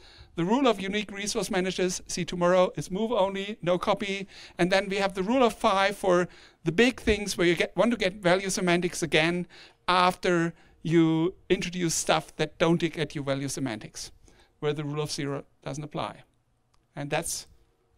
The rule of unique resource managers, see tomorrow, is move only, no copy. And then we have the rule of five for the big things where you get, want to get value semantics again after you introduce stuff that don't get you value semantics, where the rule of zero doesn't apply. And that's,